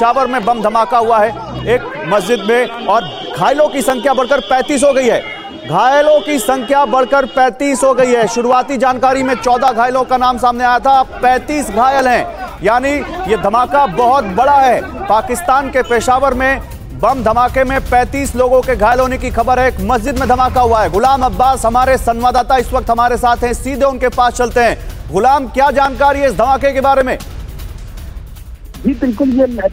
पेशावर में बम धमाका हुआ है एक मस्जिद में और घायलों की संख्या बढ़कर 35 हो गई है घायलों की संख्या बढ़कर 35 हो गई है शुरुआती जानकारी में 14 घायलों का नाम सामने आया था 35 घायल हैं यानी ये धमाका बहुत बड़ा है पाकिस्तान के पेशावर में बम धमाके में 35 लोगों के घायल होने की खबर है एक मस्जिद में धमाका हुआ है गुलाम अब्बास हमारे संवाददाता इस वक्त हमारे साथ हैं सीधे उनके पास चलते हैं गुलाम क्या जानकारी है इस धमाके के बारे में जी बिल्कुल ये